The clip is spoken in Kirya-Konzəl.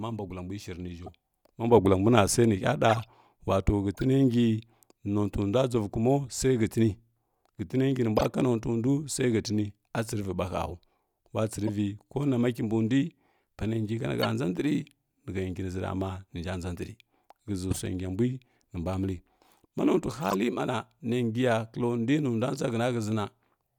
amma bwaglelambui shiri ninghau ma mbuagula mbuina sai nihə ɗa wako hətingi nindundua gnivukumai sai ghətini ghətini ngi nimbua kanotui ndu sai shətinə atsiri və ɓa həu watsirivə konama kimbundui pena ngihə nihə nʒa ndri nihə ngi niʒurama minsan nʒa ndri ghəʒisua ngambui nimba məli ma notui hali mɓana nangiya kalndui nundua nʒa həna ghəʒina